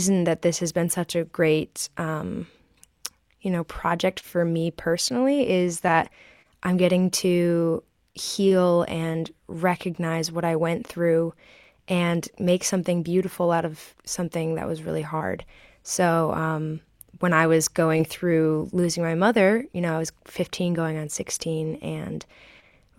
reason that this has been such a great um, you know project for me personally is that I'm getting to heal and recognize what I went through and make something beautiful out of something that was really hard. So, um, when I was going through losing my mother, you know, I was 15 going on 16 and